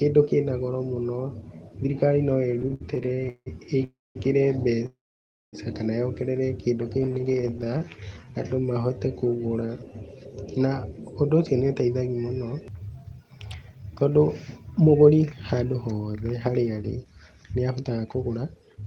kĩndũ kĩ na goro mũno, thirikari no ĩrutĩre ĩkĩre mbeca kana yongerere kĩndũ kĩu nĩgetha andũ mahote kũgũra na ũndũ ũcio nĩ ũteithagia mũno tondũ mũgũri handũ hothe harĩa arĩ, nĩ ahotaga kũgũra